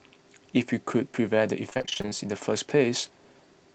if we could prevent the infections in the first place